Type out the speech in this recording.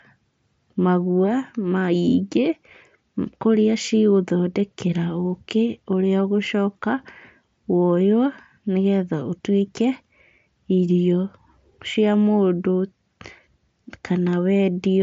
maguoa maingĩ kũrĩa cigũthondekera ũkĩ ũrĩa ũgũcoka woywo nĩgetha ũtuĩke irio cia mũndũ, kana wendio